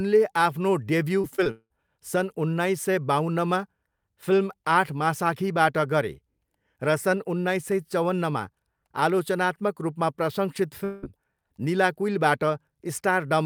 उनले आफ्नो debut film सन् उन्नाइस सय बाउन्नमा फिल्म 'आठमासाखी'बाट गरे र सन् उन्नाइस सय चौवन्नमा आलोचनात्मक रूपमा प्रशंसित 'निलाकुइल'बाट स्टारडममा